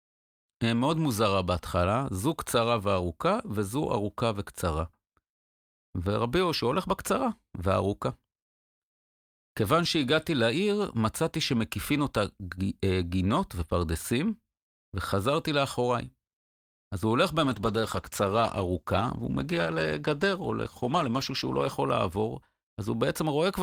אה, מאוד מוזרה בהתחלה, זו קצרה וארוכה, וזו ארוכה וקצרה. ורבי יהושע הולך בקצרה וארוכה. כיוון שהגעתי לעיר, מצאתי שמקיפין אותה אה, גינות ופרדסים, וחזרתי לאחוריי. אז הוא הולך באמת בדרך הקצרה ארוכה, והוא מגיע לגדר או לחומה, למשהו שהוא לא יכול לעבור, אז הוא בעצם רואה כבר